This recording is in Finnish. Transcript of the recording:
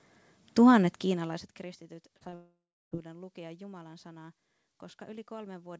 Tuhannet kiinalaiset kristityt saivat mahdollisuuden lukea Jumalan sanaa, koska yli kolmen